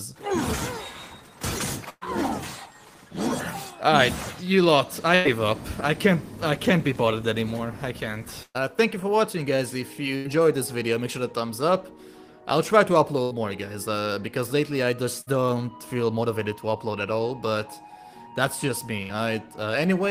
Alright, you lot, I give up. I can't I can't be bothered anymore. I can't. Uh, thank you for watching guys. If you enjoyed this video, make sure to thumbs up. I'll try to upload more guys, uh, because lately I just don't feel motivated to upload at all, but that's just me. I uh, anyway,